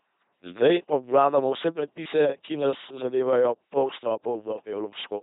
Zdaj obvladamo vse predpise, ki nas zadevajo po vstopu v Evropsko